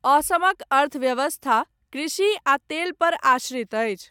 असमक अर्थव्यवस्था, कृषि आ तेलपर आश्रित अछि।